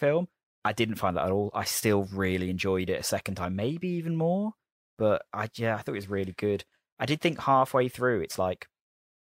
film. I didn't find that at all. I still really enjoyed it a second time, maybe even more. But I yeah, I thought it was really good. I did think halfway through, it's like